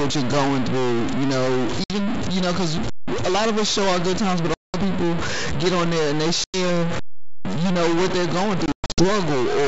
what you're going through. You know, even you know, because a lot of us show our good times, but a of people get on there and they share, you know, what they're going through, a struggle